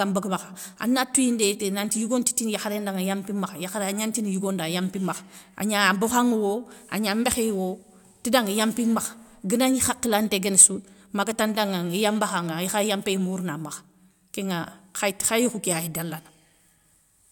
gan mbaga makha, ana touyindéyi téy nanti yigo nti tini yakharé ndanŋa yampi makha, yakharé agnantini yigo nda yampi makha, agna bokhan wo agna an békhéy wo ti danŋa yampi makha, ganagni hakhilanté guéni sou ma gatandaŋa iya bakhanŋa ikhay yampéyé mourouna makha. Kénva kha yékhou ké ay dalana.